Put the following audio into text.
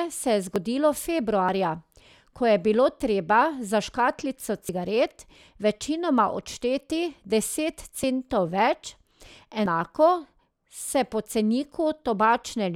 se je zgodilo februarja, ko je bilo treba za škatlico cigaret večinoma odšteti deset centov več, enako se po ceniku Tobačne